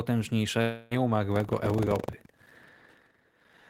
najpotężniejszego, nieumarłego Europy. Hmm,